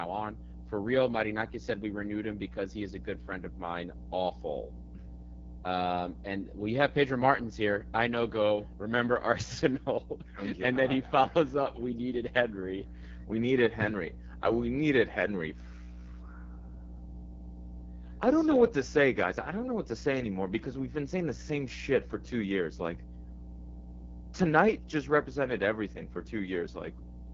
now on. For real, Marinaki said we renewed him because he is a good friend of mine. Awful. Um, and we have Pedro Martins here. I know go. Remember Arsenal. Oh, yeah, and then he follows up. We needed Henry. We needed Henry. Uh, we needed Henry. I don't so. know what to say, guys. I don't know what to say anymore because we've been saying the same shit for two years. Like, tonight just represented everything for two years. Like,